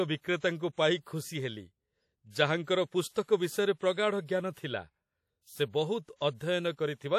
ବିକ୍ରେତାଙ୍କୁ ପାଇ ଖୁସି ହେଲି, ଯାହାଙ୍କର ପୁସ୍ତକ ବିଷୟରେ ପ୍ରଗାଢ଼ ଜ୍ଞାନ ଥିଲା। ସେ ବହୁତ ଅଧ୍ୟୟନ କରିଥିବା